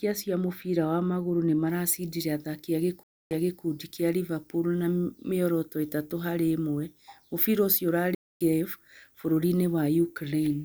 acio a mũbira wa magũrũ nĩ maracindire athaki a gĩkundi kĩa Liverpool na mĩoroto 3 harĩ 1. Mũbira ũcio warĩ Kiev, bũrũri-inĩ wa Ukraine.